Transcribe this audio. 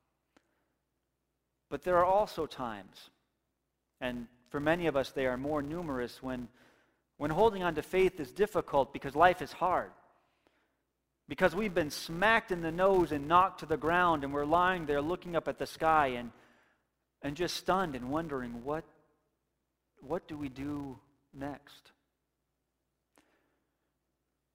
But there are also times, and for many of us they are more numerous, when, when holding on to faith is difficult because life is hard. Because we've been smacked in the nose and knocked to the ground, and we're lying there looking up at the sky and and just stunned and wondering what, what do we do next?